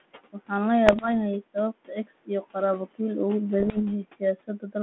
Waxaan la yaabanahay sababta eex iyo qaraabo kiil ugu badan yahay siyaasadda